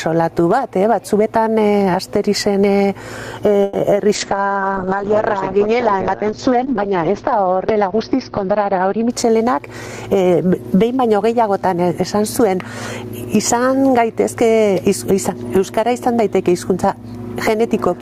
isolatu bat, eh? bat zubetan e, galiarra ah, ginela ematen zuen, baina ez da horrela guztiz hori mitxelenak e, behin baino gehiagotan e, esan zuen, izan gaitezke, Euskara izan daiteke hizkuntza genetikoki